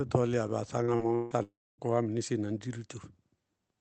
lɩyá baa sañŋá bɩɩ saññá mɩnɩsɩɩ na ñ di dito.